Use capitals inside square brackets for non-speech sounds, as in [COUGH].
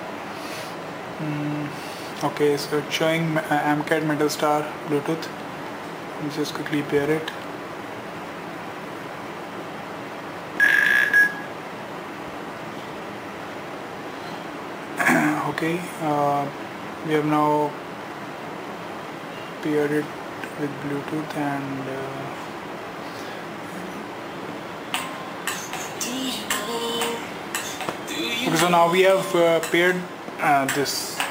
mm, okay so it's showing uh, Amkette star Bluetooth Let's just quickly pair it [COUGHS] okay uh, we have now paired it with Bluetooth and uh, so now we have uh, paired uh, this